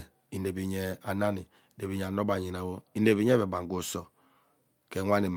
inep enye amani inep enye ano Be anyena wo inep enye Biakpan ku uso ke wani